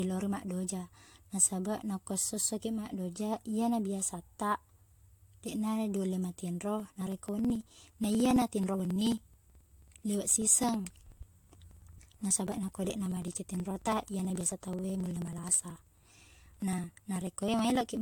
dilorong maddoja nasaba nako essossoki maddoja iyena biasatta deqna diulle matinro narekko wenni naiyena tinro wenni liweq siseng nasabaq nako deqna madeceng tinrota iyena biasa tau e mulle malasa nah narekko e- maeloqki